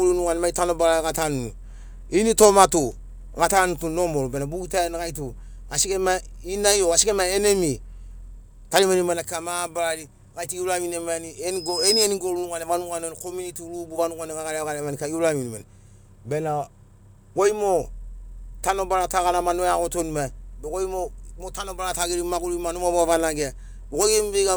nuḡanai mai tanobarai ḡatanuni. initoma tu ḡatanuni tu nomol bena buḡitaiani ḡai tu asi ḡema inai o asi ḡema enemi. Tarimarima na kika mabarari ḡai tu giuravinimani engol eni enigol nuḡanai vanuḡanai kominiti lubu vanuganai ḡagarevagarevani kika ḡiura vinimani. Bena ḡoi mo tanobara ta ḡana ma noiaḡo otoni maia be ḡoi mo- mo tanobara ta ḡeri maḡuri ma no ma ḡwavanaḡia ḡoi ḡemu veiḡa